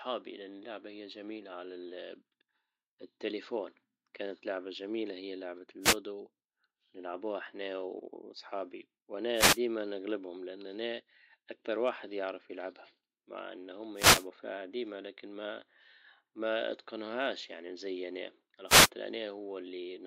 اصحابي لان اللعبة هي جميلة على التلفون كانت لعبة جميلة هي لعبة اللودو نلعبوها احنا وصحابي وانا ديما نغلبهم لان انا اكتر واحد يعرف يلعبها مع ان هما يلعبو فيها ديما لكن ما- ما اتقنوهاش يعني على خاطر انا هو اللي